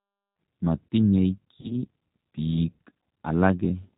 Matinyei ki piik alake.